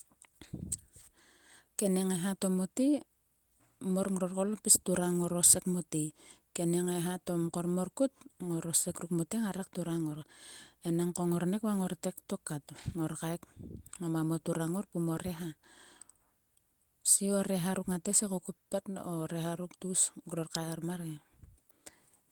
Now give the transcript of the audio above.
Keni ngaiha to mote. mor ngor koul pis turang ngorosek ruk mote ngare kturang ngor. Enangko ngornek va ngortek tok kat ngor kaek. Ngomo moturang pum o reha. ruk mgat mgai si kokopet nangko o reha ruk tgus ngror kaeharmar ge.